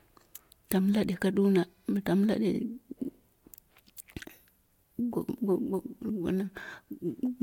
tam laɗe kaduna, mɨ tam laɗe ago go go wannan